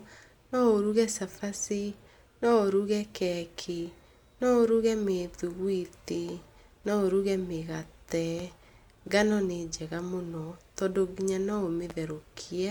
no ũruge cabaci, no ũruge keki, no ũruge mĩthugwiti, no ũruge mĩgate. Ngano nĩ njega mũno, tondũ nginya noũmĩtherũkie